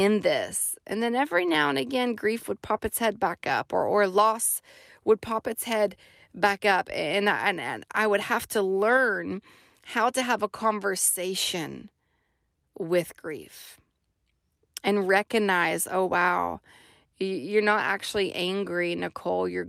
in this. And then every now and again, grief would pop its head back up, or, or loss would pop its head back up. And, and, and I would have to learn how to have a conversation with grief and recognize oh, wow, you're not actually angry, Nicole, you're